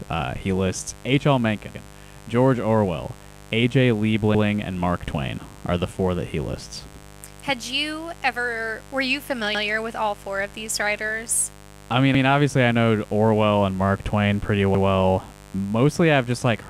Uh, he lists H.L. Mencken, George Orwell, A.J. Liebling, and Mark Twain are the four that he lists. Had you ever, were you familiar with all four of these writers? I mean, obviously, I know Orwell and Mark Twain pretty well. Mostly, I've just like